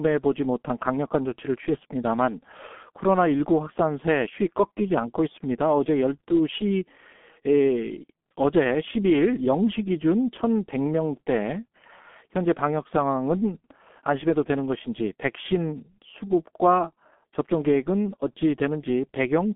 보지 못한 강력한 조치를 취했습니다만 코로나19 확산세 쉬 꺾이지 않고 있습니다. 어제 12시 에, 어제 12일 0시 기준 1,100명대 현재 방역 상황은 안심해도 되는 것인지 백신 수급과 접종 계획은 어찌 되는지 백영택